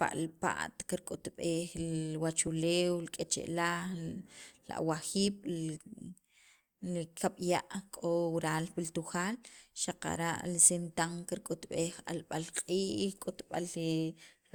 li pa't kirk'utb'ej li wachuleew k'eche'laj li awajiib' li kab' ya' k'o wural pil Tujaal, xaqara' li sintan kirk'utb'ej alb'al q'iij k'utb'al